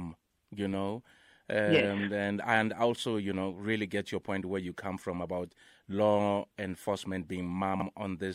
you know. Um, yes. and and also you know really get your point where you come from about law enforcement being mum on this